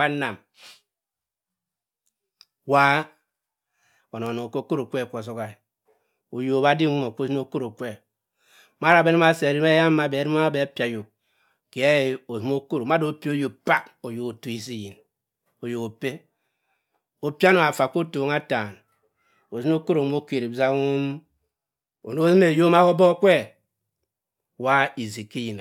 akpannam, wa onong onong oko okoro kwe okwor osoha-e oyobba dim nwuma okwu ozini okoro kwe mada abhe amama asi arima yanga abuma, bhe rima bhe api ayok ke ozima okoro mada opi oyok pak oyok otto oyok izi iyin. oyok oppe, opi anong affa kwo offong attan ozini okoro nwuma okeri bi zaum. onor osime oyoma ka obok kwe, wa izi iki iyina-e